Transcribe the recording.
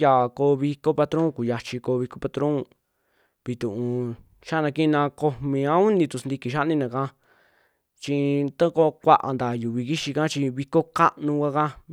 ya koo viko patron, kuyachi koo viko patron vituu xiaana kiina komi a uni tu sintiki xaninaka, chii taku kuaa ntaa yiuuvi kixii ika chi viko kaanu kua kaa,